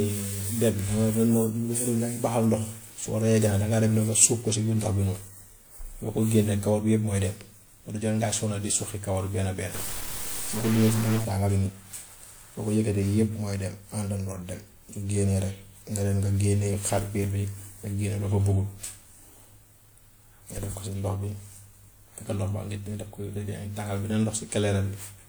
der bi dangay man moom mun nga dem yaa ngi baxal ndox, su ma reyee ganaar danga dem nag nga sóob ko si biir ndox bi noonu, boo ko génne kawar bi yëpp mooy dem, du jar ngay sonna di suqi kawar benn benn, soo ko duggalee si ndox bu tànga bi nii, soo ko yëkkatee yëpp mooy dem àndandoo dem, su génnee rek nga dem nga génne xar biir bi, nga génne loo fo buggut nga def ko si ndox bi, baa ngi ndox yaa yaa ngi tàngal beneen ndox si kaleere bi